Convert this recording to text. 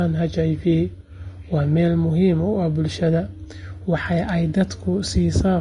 HIV, waa meel muhiim u ah bulshada. Waxa ay dadka siisaa